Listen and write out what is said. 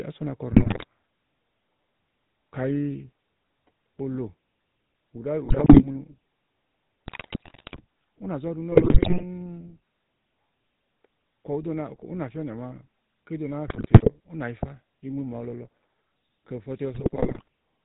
kása ú na kɔà. Kàɖi òló ɖàá wu iŋlu ù nà zo ɖu nɔlɔ ɖɛ̀ɛ̀ ù nà fía ni màmàa Kàɖi éyi ɖo naà fè ɔtitɔ ù nà yifà iŋlu màwu lɔlɔ è fè fè ɔtilo so ɔkubaba.